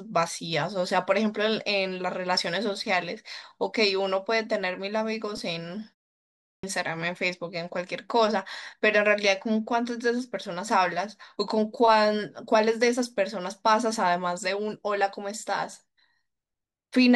vacías, o sea, por ejemplo, en, en las relaciones sociales, ok, uno puede tener mil amigos en, Instagram, en Facebook, en cualquier cosa, pero en realidad con cuántas de esas personas hablas o con cuán- cuáles de esas personas pasas además de un hola, ¿cómo estás?